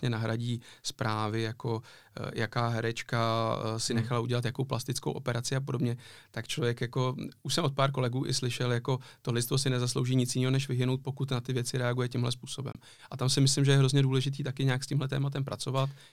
nahradí zprávy jako eh, jaká herečka eh, si hmm. nechala udělat jakou plastickou operaci a podobně, tak člověk jako, už jsem od pár kolegů i slyšel, jako to listvo si nezaslouží nic jiného, než vyhynout, pokud na ty věci reaguje tímhle způsobem. A tam si myslím, že je hrozně důležitý taky nějak s tímhle tématem pracovat,